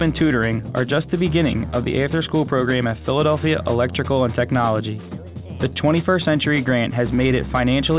and tutoring are just the beginning of the after school program at Philadelphia Electrical and Technology. The 21st Century Grant has made it financially